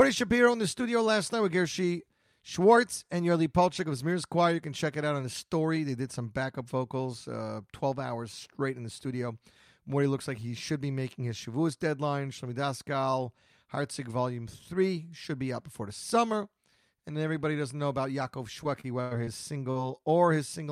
Shapiro in the studio last night with Gershi Schwartz and Yerli Palchik of Zmir's Choir. You can check it out on the story. They did some backup vocals, uh, 12 hours straight in the studio. Morty looks like he should be making his Shavuos deadline. Shlomi Daskal, Hartzig Volume 3 should be out before the summer. And everybody doesn't know about Yaakov Shweki, whether his single or his single